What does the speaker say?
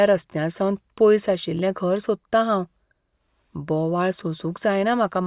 रस्त्यांसावन पयस आशिल्लें घर सोदतां हांव, बोवाळ सोसूंक जायना म्हाका